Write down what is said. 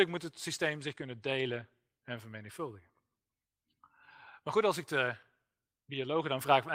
moet het systeem zich kunnen delen en vermenigvuldigen. Maar goed, als ik de biologen dan vraag, en